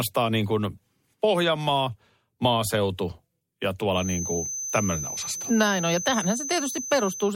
kiinnostaa niin kuin Pohjanmaa, maaseutu ja tuolla niin kuin tämmöinen osasto. Näin on. Ja tähänhän se tietysti perustuu